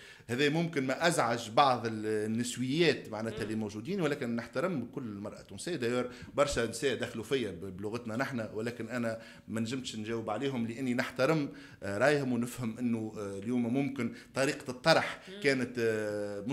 هذا ممكن ما أزعج بعض النسويات معناتها اللي موجودين ولكن نحترم كل المرأة التونسية داير برشا نساء دخلوا فيا بلغتنا نحن ولكن أنا ما نجمتش نجاوب عليهم لأني نحترم آه، رايهم ونفهم أنه آه، اليوم ممكن طريقة الطرح كانت آه،